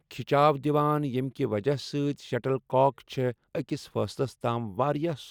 کھِچاو دِوان، ییٚمۍ کہِ وجہہ سۭتۍ شٹل کاک چھےٚ أکِس فاصٕلَس تام واریٛاہ